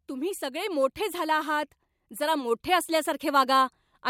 तुम्ही सगळे मोठे झाला आहात! जरा मोठे असल्यासारखे वागा